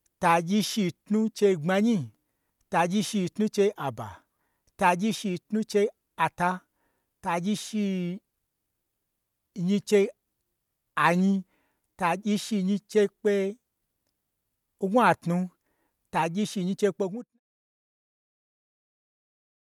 tagyi shitnu n chei gbmanyi, tagyi shitnu n chei aba, tagyi shitnu n chei ata, tagyi shi nyi chei anyi, tagyi shinyi n chei kpe ngnwu atnu, tagyi shinyi n chei kpe n gnwu tnai, tagyi shinyi n chei kpe n